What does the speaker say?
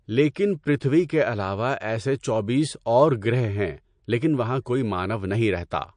لیکن پرتھوی کے علاوہ ایسے چوبیس اور گَرہ ہیں لیکن وہاں کوئی مانو نہیں رہتا۔